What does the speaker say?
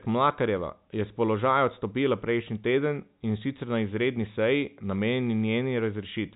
Mlakarjeva je s položaja odstopila prejšnji teden, in sicer na izredni seji, namenjeni njeni razrešitvi.